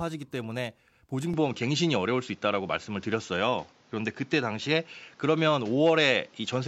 높아지기 때문에 보증보험 갱신이 어려울 수 있다라고 말씀을 드렸어요. 그런데 그때 당시에 그러면 5월에 이